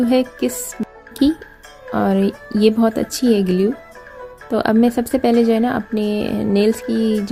है किस की और ये बहुत अच्छी है ग्ल्यू तो अब मैं सबसे पहले जो है ना अपने नेल्स की